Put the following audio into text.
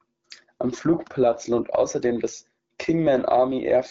Am Flugplatz lohnt außerdem das "Kingman Army Airfield